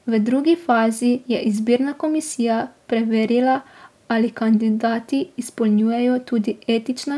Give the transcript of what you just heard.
V drugi fazi je izbirna komisija preverila, ali kandidati izpolnjujejo tudi etična